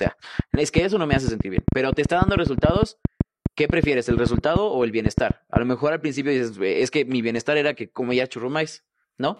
sea. Es que eso no me hace sentir bien, pero te está dando resultados. ¿Qué prefieres, el resultado o el bienestar? A lo mejor al principio dices, es que mi bienestar era que comía churrumais, ¿no?